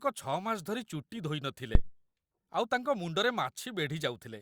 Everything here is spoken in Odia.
ଛଅ ମାସ ଧରି ଚୁଟି ଧୋଇ ନଥିଲେ, ଆଉ ତାଙ୍କ ମୁଣ୍ଡରେ ମାଛି ବେଢ଼ିଯାଉଥିଲେ ।